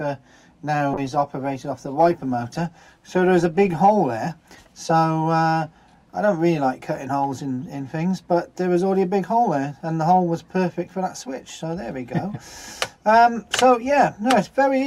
now is operated off the wiper motor. So there's a big hole there. So uh, I don't really like cutting holes in, in things, but there was already a big hole there and the hole was perfect for that switch. So there we go. um, so yeah, no, it's very